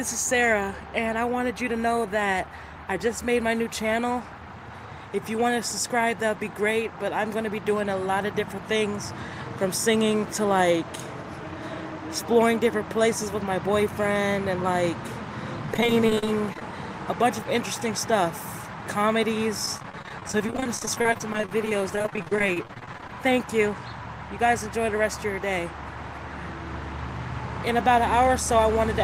This is Sarah, and I wanted you to know that I just made my new channel. If you want to subscribe, that would be great, but I'm going to be doing a lot of different things, from singing to, like, exploring different places with my boyfriend, and, like, painting, a bunch of interesting stuff, comedies. So if you want to subscribe to my videos, that would be great. Thank you. You guys enjoy the rest of your day in about an hour or so, I wanted to